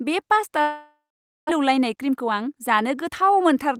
बे पास्ता मिलौलायनाय क्रिमखौ आं जानो गोथाव मोनथारदों।